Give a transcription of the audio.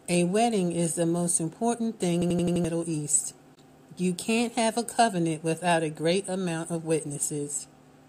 A wedding is the most important thing Middle East. You can't have a covenant without a great amount of witnesses.